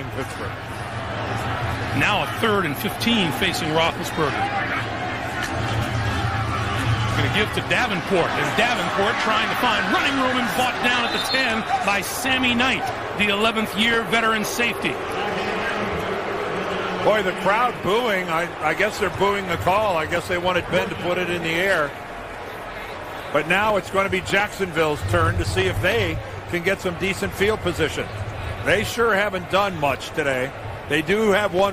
Pittsburgh. Now a third and 15 facing Roethlisberger. Going to give to Davenport. And Davenport trying to find running room and bought down at the 10 by Sammy Knight, the 11th year veteran safety. Boy, the crowd booing. I, I guess they're booing the call. I guess they wanted Ben to put it in the air. But now it's going to be Jacksonville's turn to see if they can get some decent field position. They sure haven't done much today. They do have one